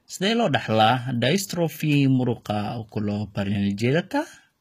Sidee loo dhaxlaa dystrophy muruqa oculoparyngealka?